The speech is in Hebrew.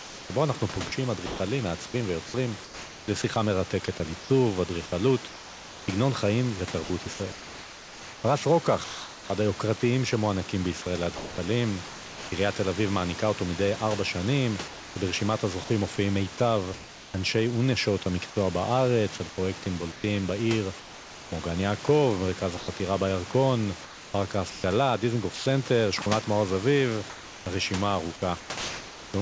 שבו אנחנו פוגשים אדריכלים, מעצבים ויוצרים לשיחה מרתקת על עיצוב, אדריכלות, סגנון חיים ותרבות ישראלית. פרס רוקח, אחד היוקרתיים שמוענקים בישראל לאדריכלים, עיריית תל אביב מעניקה אותו מדי ארבע שנים, וברשימת הזוכים מופיעים מיטב אנשי ונשות המקצוע בארץ על פרויקטים בולטים בעיר כמו גן יעקב, מרכז החתירה בירקון, פארק ההשכלה, דיזנגוף סנטר, שכונת מעוז אביב, הרשימה ארוכה.